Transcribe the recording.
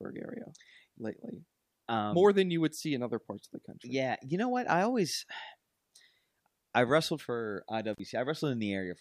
area lately, um, more than you would see in other parts of the country. Yeah, you know what? I always I wrestled for IWC. I wrestled in the area